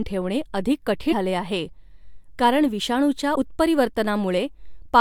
ठेवणे अधिक कठीण झाले आहे, कारण विषाणूच्या उत्परिवर्तनामुळे